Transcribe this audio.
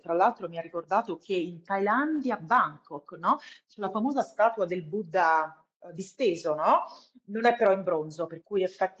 tra l'altro mi ha ricordato che in Thailandia, a Bangkok, no? C'è la famosa statua del Buddha eh, disteso, no? Non è però in bronzo, per cui in effetti